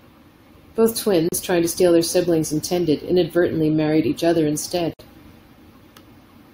Both twins, trying to steal their sibling's intended, inadvertently married each other instead.